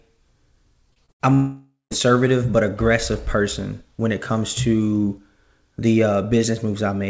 I'm conservative but aggressive person when it comes to the uh, business moves I make.